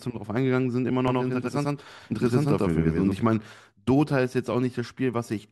drauf eingegangen, sind immer noch interessant, interessant dafür gewesen. Und ich meine, Dota ist jetzt auch nicht das Spiel, was sich